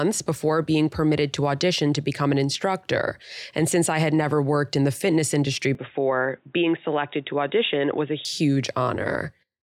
months before being permitted to audition to become an instructor. And since I had never worked in the fitness industry before, being selected to audition was a huge honor.